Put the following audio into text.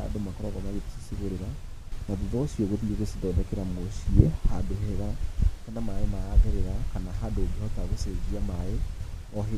andũ makoragwo magĩkĩcigũrĩra. Na thutha ũcio gũthiĩ gũcithondekera mũciĩ handũ hega hena maaĩ maratherera, kana handũ ũngĩhota gũcenjia maaĩ o